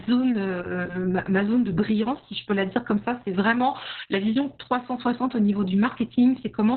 zone, euh, ma, zone de brillance, si je peux la dire comme ça, c'est vraiment la vision 360 au niveau du marketing. C'est comment